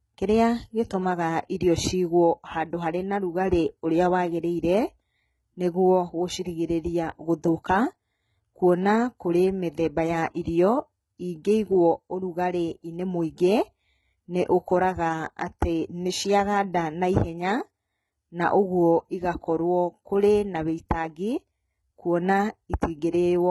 kĩrĩa gĩtũmaga irio cigwo handũ harĩ na rugarĩ ũrĩa wagĩrĩire, nĩguo gũcirigĩrĩria gũthũka, kuona kũrĩ mĩthemba ya irio ingĩigwo ũrugarĩ-inĩ mũingĩ, nĩ ũkoraga atĩ nĩ ciaganda naihenya, na ũguo igakorwo kũrĩ na wĩitangi, kuona itingĩrĩyo